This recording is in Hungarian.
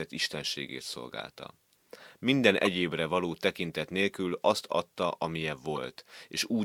istenségét szolgálta minden egyébre való tekintet nélkül azt adta, amilyen volt, és úgy